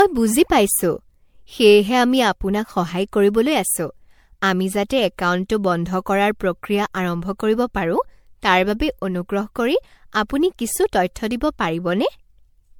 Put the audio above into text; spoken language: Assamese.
বুজি পাইছোঁ। সেয়েহে আমি আপোনাক সহায় কৰিবলৈ আছোঁ। আমি যাতে একাউণ্টটো বন্ধ কৰাৰ প্ৰক্ৰিয়া আৰম্ভ কৰিব পাৰো তাৰ বাবে অনুগ্ৰহ কৰি আপুনি কিছু তথ্য দিব পাৰিবনে?